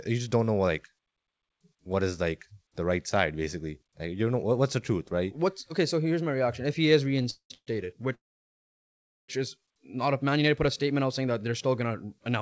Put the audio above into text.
you just don't know like what is like the right side, basically. Like, you don't know what, what's the truth, right? What's okay? So here's my reaction: If he is reinstated, which is not if Man United put a statement out saying that they're still gonna